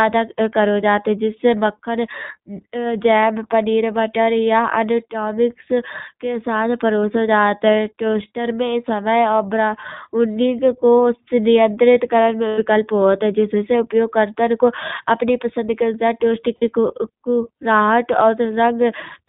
ज्यादो करौ जात है। जिससे मक्खन जाम पनीर बटर या अणूटॉमिक्स के साथ परसो जात है। टोस्टर में समय और को नियंत्रित करन में विकल्प होत है। जिससे उपयोग करतन को अपनी पसंद काय राहत और रंग